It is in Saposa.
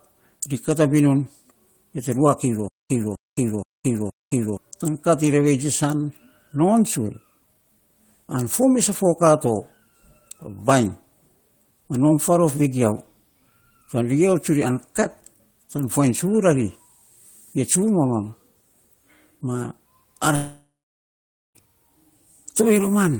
me ri kat a binun ya te rua iny rof tan kat iny revei jesan, nogon tsue an fo mes a fo ka to, vainy ma nom farof vegiau, tan vegiau tsuri an kat tan fuan tsuvu rari ge tsuvu maman ma arasan tovei roman